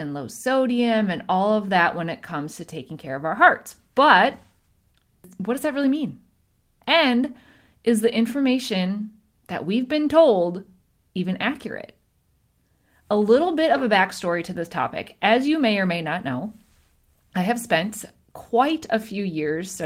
and low sodium and all of that when it comes to taking care of our hearts. But what does that really mean? And is the information that we've been told even accurate? A little bit of a backstory to this topic. As you may or may not know, I have spent quite a few years